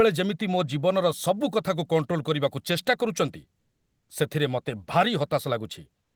ଯେମିତି ମୋ ଜୀବନର ସବୁ କଥାକୁ କଣ୍ଟ୍ରୋଲ କରିବାକୁ ଚେଷ୍ଟା କରୁଚନ୍ତି, ସେଥିରେ ମତେ ଭାରି ହତାଶ ଲାଗୁଚି